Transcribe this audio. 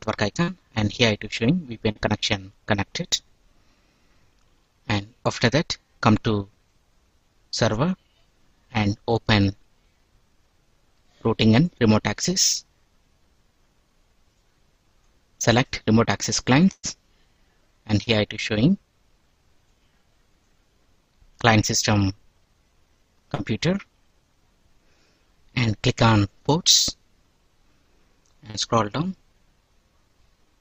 network icon and here it is showing VPN connection connected and after that come to server and open routing and remote access select remote access clients and here it is showing client system computer and click on ports and scroll down